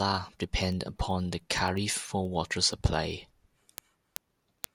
depend upon the khareef for water supply.